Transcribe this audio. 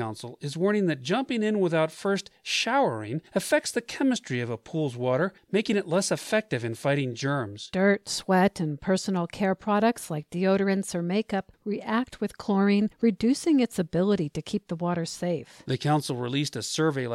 Council is warning that jumping in without first showering affects the chemistry of a pool's water, making it less effective in fighting germs. Dirt, sweat, and personal care products like deodorants or makeup react with chlorine, reducing its ability to keep the water safe. The council released a survey